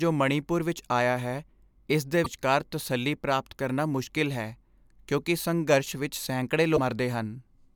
ਜੋ ਮਣੀਪੁਰ ਵਿੱਚ ਆਇਆ ਹੈ ਇਸ ਦੇ ਵਿਚਕਾਰ ਤਸੱਲੀ ਪ੍ਰਾਪਤ ਕਰਨਾ ਮੁਸ਼ਕਿਲ ਹੈ, ਕਿਉਂਕਿ ਸੰਘਰਸ਼ ਵਿੱਚ ਸੈਂਕੜੇ ਲੋਕ ਮਰਦੇ ਹਨ।